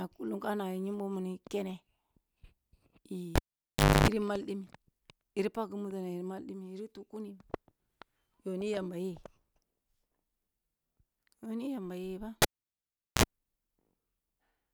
boh na nyimbo kene yiri mal dimin yiri pag gumudo na yiri mal dimin yiri tu kumni yogh ni yamba ye? Yo ni yamba ye ba,